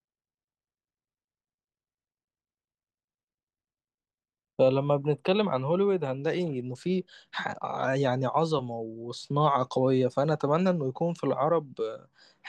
فلما بنتكلم عن هوليوود هنلاقي انه في ح- يعني عظمة وصناعة قوية فانا اتمنى انه يكون في العرب آه،